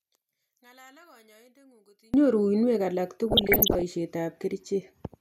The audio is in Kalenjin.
Ng'alal ak kanyoindet ng'ung ngotinyoru uinwek alak tugul eng' boishetab kerichek